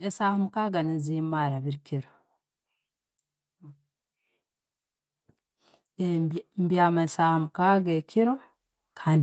Esaaha mukaaga ne'zimara bulikiro, mbyama esaaha mukaaga ekiiro kandi